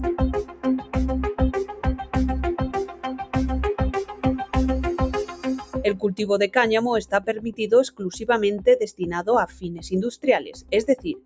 El cultivo de cáñamo está permitido exclusivamente destinado a fines industriales, es decir,